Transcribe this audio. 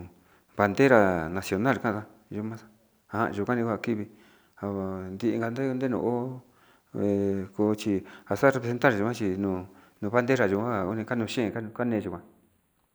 bandera nacional kana yo'o maxa'a njan yuu kuan kakivi njan ndin ndau njanu uu he cochi aka representar no cochi ninu no'o bandera nacional nuu ni kanuxhika kane yikuan.